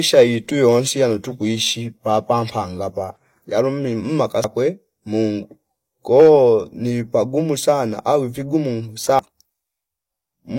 itwi yonsia nutu kuishi papa pampangapa yalo mlim mmakasa yakwe Mungu koo ni pagumu sana au vigumu sana